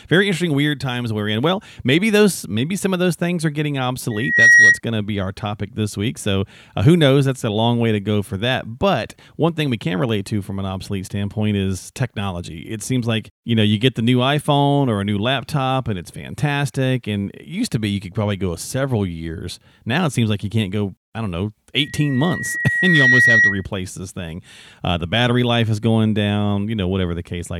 very interesting, weird times we're in. Well, maybe those, maybe some of those things are getting obsolete. That's what's going to be our topic this week. So uh, who knows? That's a long way to go for that. But one thing we can relate to from an obsolete standpoint is technology. It seems like you know you get the new iPhone or a new laptop, and it's fantastic. And it used to be you could probably go several years. Now it seems like you can't go I don't know, 18 months, and you almost have to replace this thing. Uh, the battery life is going down, you know, whatever the case like